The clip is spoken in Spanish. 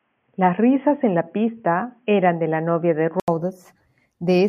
Las risas en la pista eran de la novia de Rhodes de